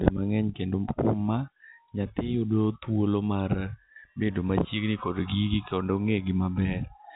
mang'eny kendo uma nyathi yudo thuolo mar bedo machiegni kod gigi kendo ng'egi maber.